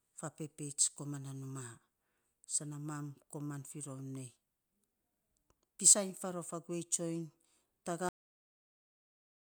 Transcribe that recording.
fa pepeits komana numa sana mam koman fi rom nei pisainy farof a guei tsoiny, taga